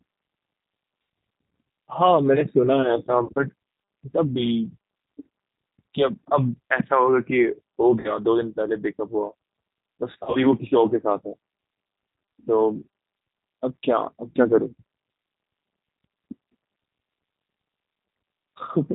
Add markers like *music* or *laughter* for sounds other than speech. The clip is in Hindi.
हाँ, मैंने सुना है ऐसा बट तब भी कि अब अब ऐसा होगा कि हो गया दो दिन पहले ब्रेकअप हुआ बस अभी वो किसी और के साथ है तो अब क्या अब क्या करूं *laughs*